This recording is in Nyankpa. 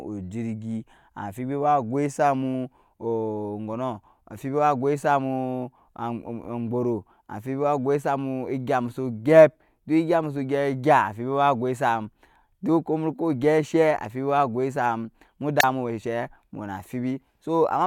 ujirgi amfibi agwai samu go nɔɔ amfibi agwaisamu gbɔrɔɔ amfibi agwai samu egyam usugyɛp duk egya mu musu gɛp gya duk amfibi agwai samu duk kɔɔ munu ku gɛp inshɛ amfibi agwai samu muda mu wɛna amfibi ama